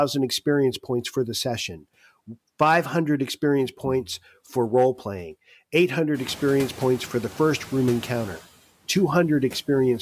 experience points for the session, 500 experience points for role playing, 800 experience points for the first room encounter, 200 experience